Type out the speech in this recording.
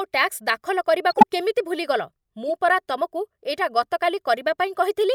Tax ଦାଖଲ କରିବାକୁ କେମିତି ଭୁଲିଗଲ? ମୁଁ ପରା ତମକୁ ଏଇଟା ଗତକାଲି କରିବା ପାଇଁ କହିଥିଲି!